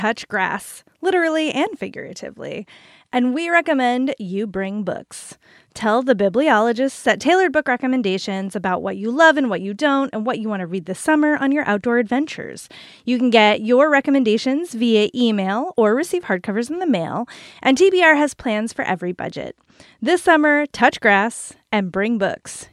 touch grass, literally and figuratively and we recommend you bring books. Tell the bibliologists set tailored book recommendations about what you love and what you don't, and what you want to read this summer on your outdoor adventures. You can get your recommendations via email or receive hardcovers in the mail, and TBR has plans for every budget. This summer, touch grass and bring books.